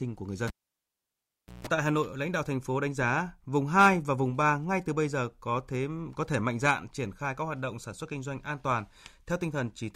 sinh của người dân. tại Hà Nội, lãnh đạo thành phố đánh giá vùng 2 và vùng 3 ngay từ bây giờ có thế có thể mạnh dạn triển khai các hoạt động sản xuất kinh doanh an toàn theo tinh thần chỉ